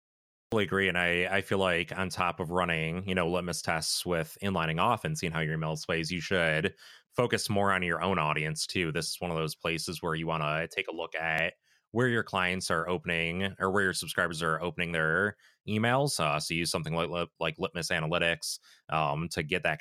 totally agree. And I, I feel like on top of running, you know, litmus tests with inlining off and seeing how your emails plays, you should focus more on your own audience too. This is one of those places where you want to take a look at where your clients are opening or where your subscribers are opening their emails. Uh, so use something like like Litmus Analytics um, to get that